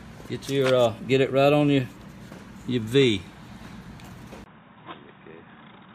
Get your uh, get it right on your your V. Okay.